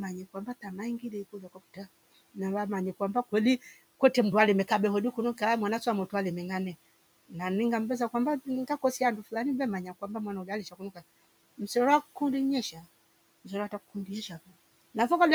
ngimanye kwamba tamgile ikiluakokta na vamanye kwamba kweli kwete mnduale mekabe hodukunuka mwana somwamotwale mengale na ningam mbesa kwamba ninta kosia ndo fulani vemanya kwamba mwana ulolaishi shakunuka msowa kundinyesha zhswata kundii shavo navokolo